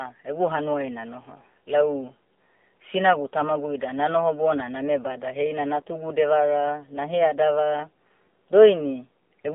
egu hanuai nanoho. Lau, sinagu tamagu ida nanoho bona name bada heina natugu devara, naheadava, doini, egu